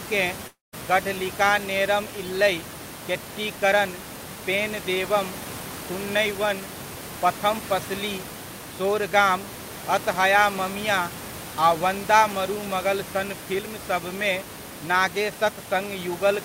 'गढ़लिका नेरम इल्लई', 'केट्टीकरण', 'पेन देवम', 'थुनैवन', 'पथम पसली', 'सोरगाम', 'अतहया ममिया' आ 'वंदा मरूमगल' सन फिल्म सबमे नागेशक सङ्ग युगल